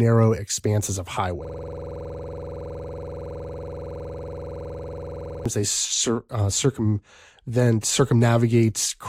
narrow expanses of highways. they cir- uh, circumnavigate